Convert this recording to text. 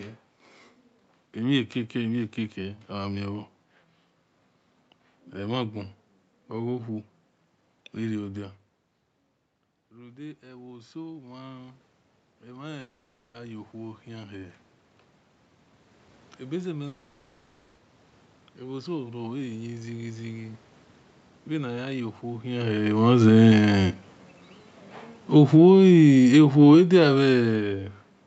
emhie-ekeke-emhi ekeke o̠amie bhor bhe mhan gbon ogho khuo irio ordia runde ebho so mhaen ya yo khuo khian nel ebeze mel ebho so roi eyin zighi-zighi bhe naya yokhuo khian hel eman zewele okuo edia-bhe e̠